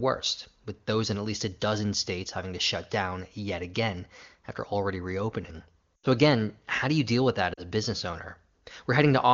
worst, with those in at least a dozen states having to shut down yet again after already reopening. So, again, how do you deal with that as a business owner? We're heading to